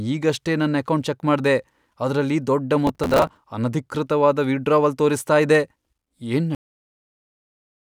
ಈಗಷ್ಟೇ ನನ್ account check ಮಾಡ್ದೆ.. ಅದ್ರಲ್ಲಿ ದೊಡ್ಡ ಮೊತ್ತದ, ಅನಧಿಕೃತ ವಿದ್ಡ್ರಾವಲ್ ತೋರಿಸ್ತಾ ಇದೆ. ಏನ್